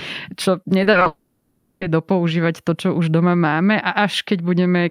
Čo nedáva dopoužívať to, čo už doma máme a až keď budeme,